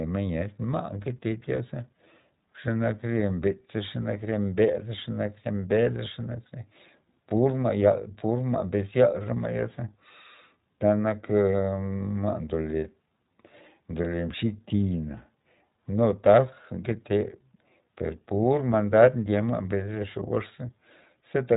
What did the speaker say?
men ma' nkete tyaza, xenak re mbeza re mbeda xe nak re mbeda xe nak re pur ma' yal pur ma' mbes yal re ma'ya ze, tanak a ma' ndole- ndole mxi thina nu taja nke te per pur mandad ndye ma' mbez re gox za ze